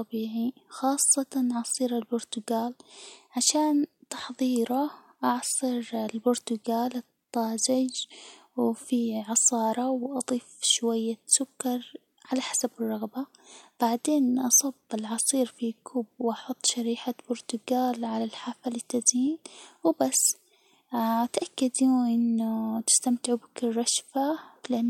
الطبيعي خاصة عصير البرتجال، عشان تحضيره أعصرالبرتجال الطازج، وفيه عصارة، وأضيف شوية سكر على حسب الرغبة، بعدين أصب العصير في كوب، وأحط شريحة برتقال على الحافة للتزيين وبس، تأكدون إنه تستمتعوا بكل رشفة